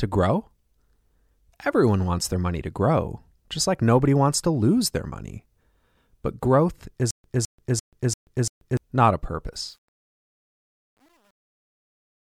To grow? Everyone wants their money to grow, just like nobody wants to lose their money. But growth is not a purpose. I'm going to let you in on a big